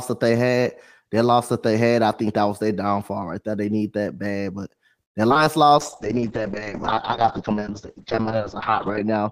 that they had, that loss that they had, I think that was their downfall right there. They need that bad, but that Lions loss, they need that bad. I, I got the Commanders. The Commanders are hot right now.